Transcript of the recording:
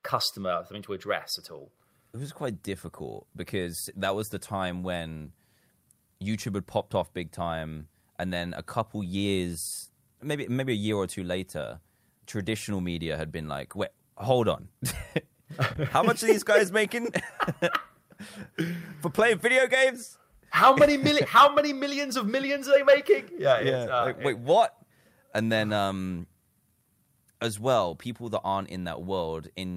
customer for them to address at all it was quite difficult because that was the time when youtube had popped off big time and then a couple years maybe maybe a year or two later traditional media had been like wait hold on how much are these guys making for playing video games how many million? how many millions of millions are they making? Yeah, yeah. Uh, like, wait, what? And then, um, as well, people that aren't in that world,